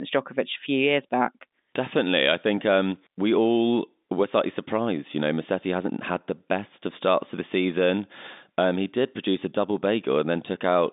Djokovic a few years back. Definitely. I think um, we all were slightly surprised. You know, Musetti hasn't had the best of starts to the season. Um, he did produce a double bagel and then took out